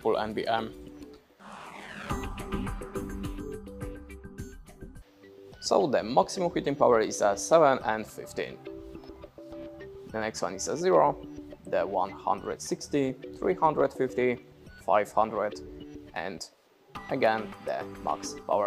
NBM. So the maximum heating power is a 7 and 15. The next one is a 0, the 160, 350, 500 and again the max power.